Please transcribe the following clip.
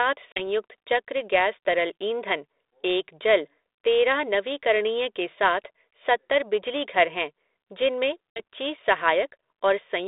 सात संयुक्त चक्र गैस तरल ईंधन, एक जल, तेरह नवीकरणीय के साथ सत्तर बिजली घर हैं, जिनमें पच्चीस सहायक और संयुक्त